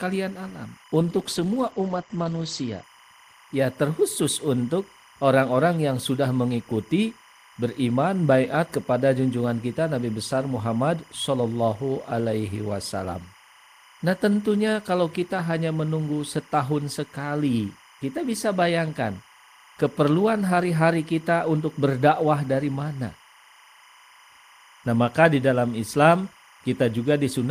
sekalian alam, untuk semua umat manusia. Ya terkhusus untuk orang-orang yang sudah mengikuti beriman baiat kepada junjungan kita Nabi besar Muhammad Sallallahu alaihi wasallam. Nah, tentunya kalau kita hanya menunggu setahun sekali, kita bisa bayangkan keperluan hari-hari kita untuk berdakwah dari mana. Nah, maka di dalam Islam kita juga